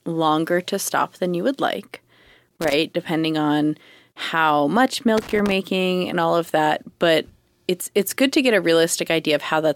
longer to stop than you would like, right? Depending on how much milk you're making and all of that, but it's it's good to get a realistic idea of how that's